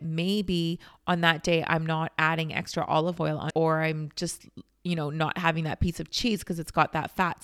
maybe on that day I'm not adding extra olive oil onto or I'm just, you know, not having that piece of cheese because it's got that fat.